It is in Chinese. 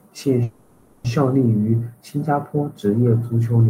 现效力于新加坡职业足球